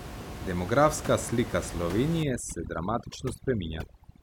Demografska slika Slovenije se dramatično spreminja.